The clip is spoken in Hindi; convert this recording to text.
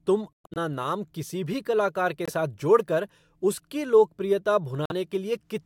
तुम अपना नाम किसी भी कलाकार के साथ जोड़कर उसकी लोकप्रियता भुनाने के लिए